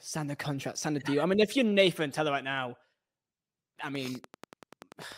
sign the contract, sign the deal. I mean, if you're Nathan Tella right now, I mean,